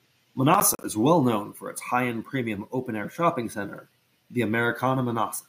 Manhasset is well known for its high-end premium open-air shopping center, the Americana Manhasset.